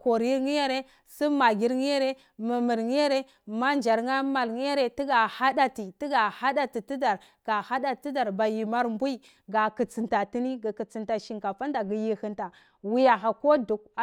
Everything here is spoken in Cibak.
kori, maggin yine, malnumne, majun vur du hadati tutar ba yimar buwo ka kusun datir kusunta shinkafa ku yuhnta hi ko duku